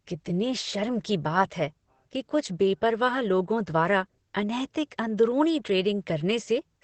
कितने शर्म की बात है कि कुछ बेपरवाह लोगों द्वारा अनैतिक अंदरूनी ट्रेडिंग करने से